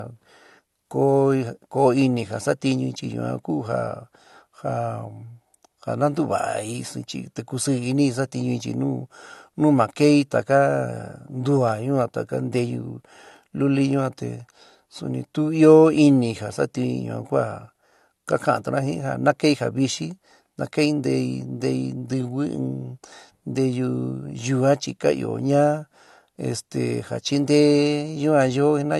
ko ko ini ja satiun chi yuan ku ja ja nantuvaí te kusiɨ iniií satiun'í chi tu nu ma keí taka ndua yuan taka nteyu luli ñua te suni tu ɨó inɨ ja satiún yuan ka ka'antuna jin ja na keí ja vixɨ, na kei ntei, ntei ntɨvɨ, nteyu yuaá chi ka ɨó ñaá esté ja chinteé yuan yo jinna'ayo.